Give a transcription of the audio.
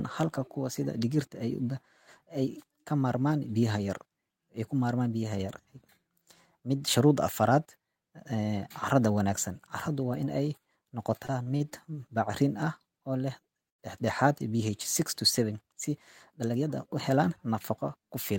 leh iyo nafaqo kufilan